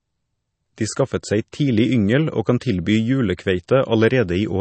De skaffet seg tidlig yngel og kan tilby julekveite allerede i